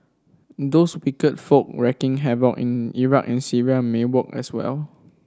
those wicked folk wreaking havoc in Iraq and Syria may work as well